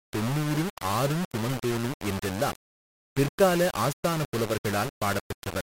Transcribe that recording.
தொண்ணூறும் ஆறுஞ் சுமந்தோனும் என்றெல்லாம் பிற்கால ஆஸ்தானப் புலவர்களால் பாடப் பெற்றவர்.